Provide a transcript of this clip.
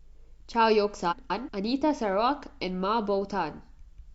Chao Yoke San Anita Sarawak and Mah Bow Tan